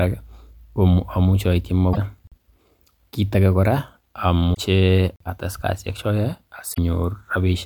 barak ko amuche oityi magutik Kiit age ko amuche ates kasishek che oyoe asianyor rabishek